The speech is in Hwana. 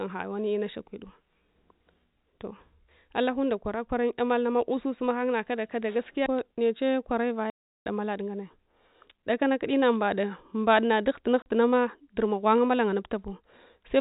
hadwani inashakwidu toh alaghunda kwarakwarayun ɗamalnama use us mahang nakda kada gaskiya neche kwaral vaya damalad nganne dakana kudi namb-ada nambad daghuduna daghud unama durmuk ghwanga lunga nubtabu